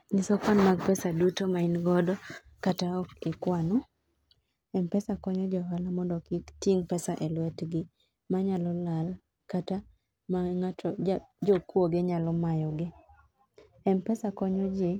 ng'iso kwan pesa duto ma in godo kata ok ikwano. Mpesa konyo jo ohala mondo kik ting' pesa e lwetgi ma nyalo lal kata ma jo kuoge nyalo mayo gi. Mpesa konyo ji